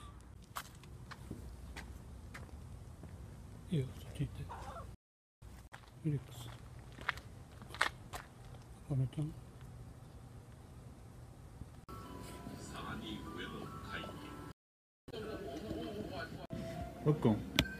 いいよそっち行ってフィリックスあかねちゃんロックン